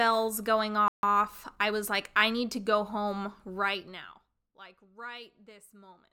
bells going off. I was like, I need to go home right now, like right this moment.